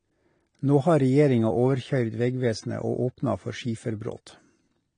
Nå har regjeringa overkøyrd vegvesenet og opna for skiferbrot.